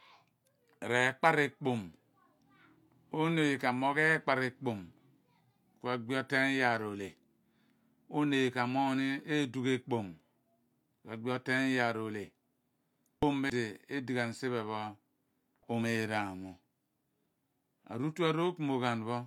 r'eekpara ekpom roni oye ka amoogh eekpare ekpom ku agbi okeeny iyaar ohle ooni oye ka amogh ni eedugha ekpom ku aghi, eteeny yaar ohle oomo pho wi edi ghan siphe phe omearaam mo, aruutu arokpomoghan pho